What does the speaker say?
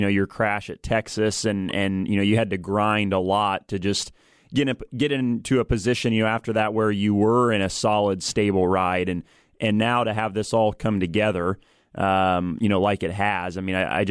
know your crash at Texas, and and you know you had to grind a lot to just get in, get into a position you know after that where you were in a solid, stable ride, and and now to have this all come together, um, you know, like it has. I mean, I, I